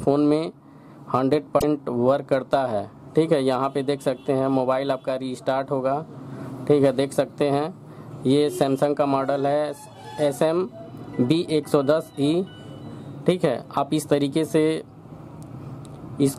Phone में 100 percent work करता है ठीक है यहाँ पे देख सकते हैं मोबाइल आपका रीस्टार्ट होगा ठीक है देख सकते हैं ये सैमसंग का मॉडल है एस एम बी एक सौ दस ई e। ठीक है आप इस तरीके से इस